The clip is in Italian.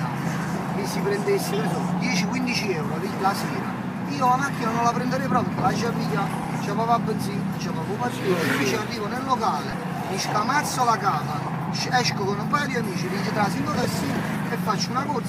mia che si prendesse 10-15 euro la sera, io la macchina non la prenderei proprio perché la ciapia, c'è papà benzina, c'è papà partito, invece arrivo nel locale, mi scamazzo la cava, esco con un paio di amici, mi trasino tassino e faccio una corsa,